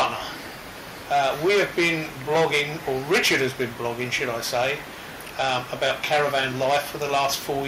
Uh, we have been blogging, or Richard has been blogging, should I say, um, about caravan life for the last four